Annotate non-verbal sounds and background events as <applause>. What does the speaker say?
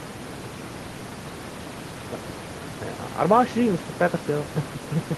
آه، 24 مش محتاج اختيارات <laughs>